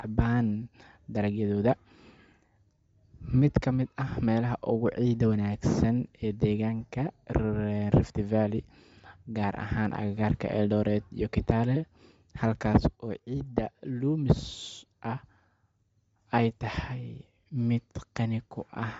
tacbaan dalagyadooda. Mid ka mid ah meelaha ugu ciidda wanaagsan waa deegaanka Rift Valley, gaar ahaan agagaarka Eldoret iyo Kitale, halkaas oo ciidda loamy ah ay tahay mid qani ku ah